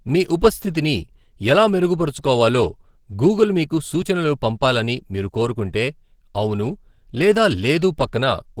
మీ ఉపస్థితిని ఎలా మెరుగుపరచుకోవాలో గూగుల్ మీకు సూచనలు పంపాలని మీరు కోరుకుంటే 'అవును' లేదా 'లేదు' పక్కన